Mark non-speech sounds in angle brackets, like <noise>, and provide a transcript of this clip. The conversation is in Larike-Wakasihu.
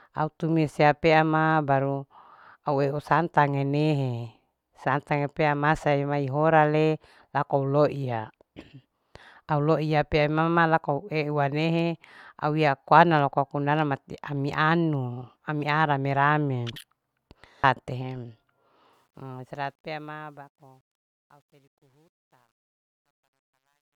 au tumis ya pea ma baru au wesantge nehe santage pea masa mai hora le lako loiya <noise> au loiya pe imama lako ueua nehe au wie koana loko kundana mati ami anu amia rame. rame <noise> istirahate <hesitation> istirahat pea ma baru au sedu kuhutang au tana au tana salaema